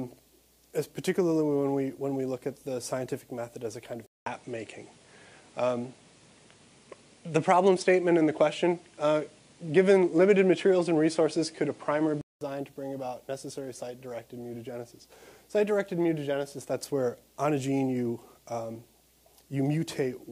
as particularly when we, when we look at the scientific method as a kind of map making. Um, the problem statement and the question uh, given limited materials and resources, could a primer be designed to bring about necessary site-directed mutagenesis? Site-directed mutagenesis, that's where on a gene you, um, you mutate